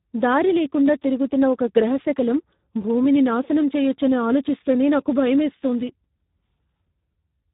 దారిలేకుండా తిరుగుతున్న ఒక గ్రహశకలం భూమిని నాశనం చేయచ్చని ఆలోచిస్తేనే నాకు భయమేస్తుంది.